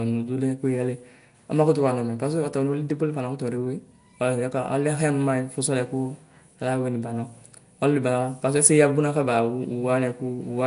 ɔtawumi udulɛ ku yialɛ, ɔmakutu woanɔ mɛ 'pase' ɔtawumi ududepe koa namakutsuwɛdiɣekpe. Talaɣaƒa lahia nu nima fusu ɔluɛ ku la wini banɔ. La wini banɔla pase ɛsɛyi abu nafa bawu wuanɛ wualuɛ